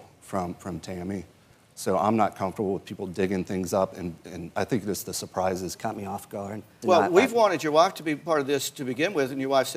from, from Tammy. So I'm not comfortable with people digging things up, and, and I think just the surprises caught me off guard. Did well, not, we've I, wanted your wife to be part of this to begin with, and your wife said,